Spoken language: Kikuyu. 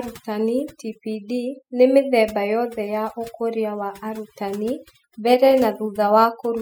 arutani (TPD) nĩ mĩthemba yothe ya ũkũria wa arutani mbere na thutha wa kũruta